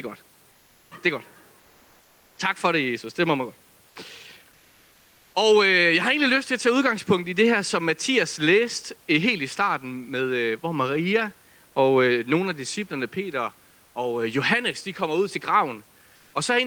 er godt. Det er godt. Tak for det, Jesus. Det må man godt. Og øh, jeg har egentlig lyst til at tage udgangspunkt i det her, som Mathias læste øh, helt i starten, med øh, hvor Maria og øh, nogle af disciplerne, Peter og øh, Johannes, de kommer ud til graven. Og så har jeg